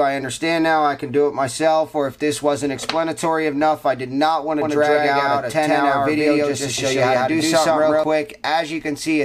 I understand now. I can do it myself. Or if this wasn't explanatory enough, I did not want to drag out a 10-hour video just to show you how to do something real quick. As you can see,